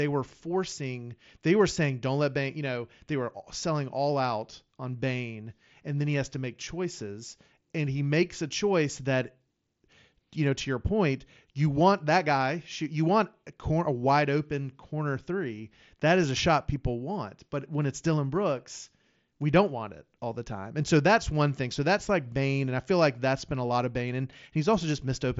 were forcing, they were saying, don't let Bane, you know, they were selling all out on Bane, and then he has to make choices. And he makes a choice that you know, to your point, you want that guy. You want a, cor- a wide open corner three. That is a shot people want. But when it's Dillon Brooks, we don't want it all the time. And so that's one thing. So that's like Bane, and I feel like that's been a lot of Bane. And he's also just missed open